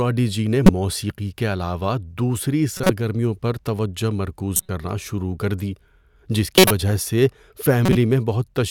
prodigy نے موسیقی کے علاوہ دوسری سرگرمیوں پر توجہ مرکوز کرنا شروع کر دی جس کی وجہ سے فیملی میں بہت